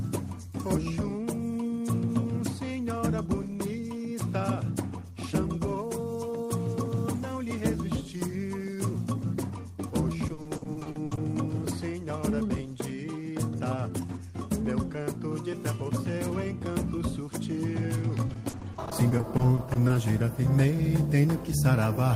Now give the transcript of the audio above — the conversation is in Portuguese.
Oxum. bonita por seu encanto surtiu. Se meu ponto na gira firmei, tenho que saravar.